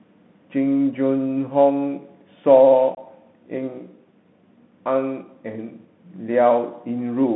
Jing Jun Hong Saw Ean Ang and Liao Yingru